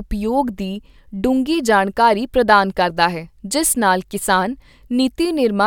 ਉਪਯੋਗ ਦੀ ਡੂੰਘੀ ਜਾਣਕਾਰੀ ਪ੍ਰਦਾਨ ਕਰਦਾ ਹੈ, ਜਿਸ ਨਾਲ ਕਿਸਾਨ, ਨੀਤੀ ਨਿਰਮਾਤਾ